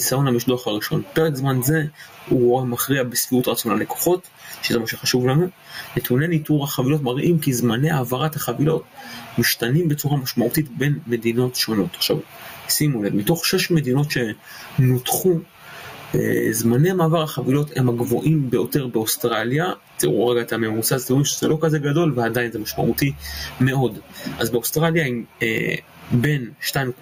לניסיון המשלוח הראשון. פרק זמן זה הוא גורם מכריע בשביעות רצון הלקוחות, שזה מה שחשוב לנו. נתוני ניטור החבילות מראים כי זמני העברת החבילות משתנים בצורה משמעותית בין מדינות שונות. עכשיו, שימו לב, מתוך שש מדינות שנותחו, אה, זמני מעבר החבילות הם הגבוהים ביותר באוסטרליה. תראו רגע את הממוצע, אז תראו שזה לא כזה גדול ועדיין זה משמעותי מאוד. אז באוסטרליה, אם בין 2.4